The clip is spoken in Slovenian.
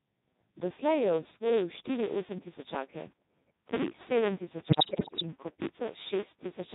Doslej je osvojil štiri osemtisočake, tri sedemtisočake in kopico šesttisočakov.